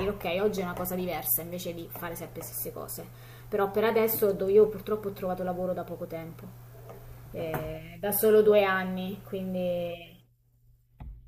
dire ok, oggi è una cosa diversa, invece di fare sempre le stesse cose. Però per adesso do- io purtroppo ho trovato lavoro da poco tempo, eh, da solo due anni, quindi...